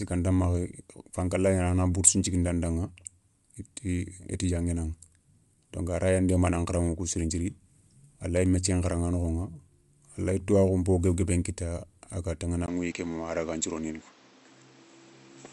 ganta makha fanka lay gnana ana boursou nthigidanda ti étudiant nguenaηa donc aray an démana an kharaηu ku sirin nthiri alayi métier nkha kharaηa a noxoηa, a layi tuwaakhu npo guebe guebe nkita a ga taηana a wuyi ké muma a ragga nsirondini.